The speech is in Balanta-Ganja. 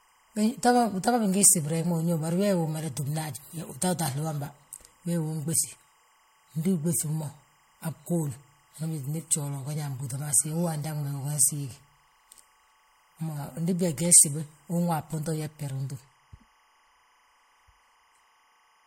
Ta ma bingiisti mñeg be uñóbu. Bari wee wi umada túmni haj, yaa ta uthali wamba, wee wi unɓéŧi. Ndu ɓéŧi mo, han bguul, ndi bjooli unan nñaa mbúuta ma ududuulu, wa andaŋ ma uga siigi. Ndi byaa glee gsibi, unwasbi unto yaa bber utúm,